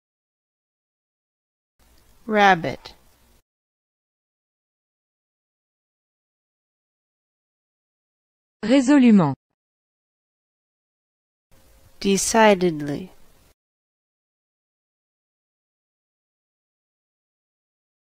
Rabbit. Résolument. Decidedly.